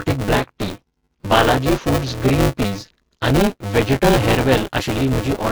black tea, Balaji foods green peas आनी व्हॅजिटल हॅरवॅल आशिल्ली म्हजी